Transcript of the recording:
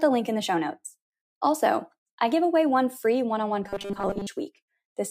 the link in the show notes. Also, I give away one free one on one coaching call each week. The